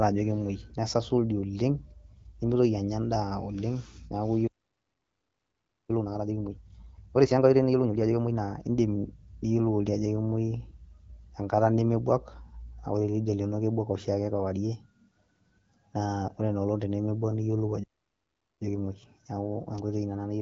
ajo kemwoi nesasu oldia oleng nemeitoki anya endaa oleng neeku iyiolo inakata ajo kemwoi ore sii enkai oitoi nayiolounyie oldia ajo kemwoi naa indim niyiolou oldia ajo kemwoi enkata nemebwak naa kebwak oshiake kewarie naa ore ina oleng tenemebuak naa iyiolou ake ajo kemwoi neeku enkoitoi ina nayiolounyie